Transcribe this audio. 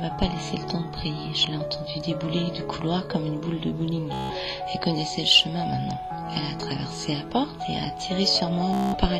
m'a pas laissé le temps de prier. Je l'ai entendu débouler du couloir comme une boule de bowling. Elle connaissait le chemin maintenant. Elle a traversé la porte et a tiré sur moi en